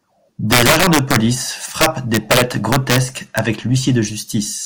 Des agents de police frappent des palettes grotesques avec l'huissier de justice...